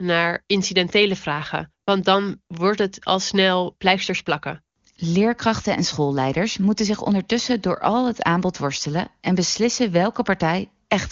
naar incidentele vragen. Want dan wordt het al snel pleisters plakken. Leerkrachten en schoolleiders moeten zich ondertussen door al het aanbod worstelen en beslissen welke partij echt